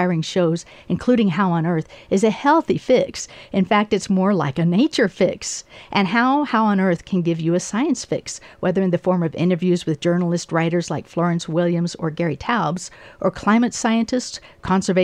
shows, including How on Earth, is a healthy fix. In fact, it's more like a nature fix. And how How on Earth can give you a science fix, whether in the form of interviews with journalist writers like Florence Williams or Gary Taubes, or climate scientists, conservation